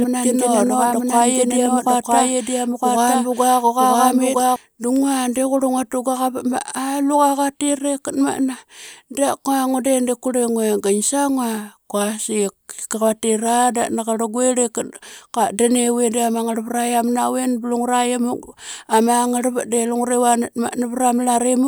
galpqi not. Qua mnangina not dqua yie de qua quata. Bqua bngak iqua qamit bngua qrlangua tungua qavap ma qua ngua de dii qrlingne nging sangua quasik. Katira da nani qarlngurl i qatdan i vin diama ngrl vraiam navin blungra imuk ama ngrlvat de lungre vanat matna vrang lat imuk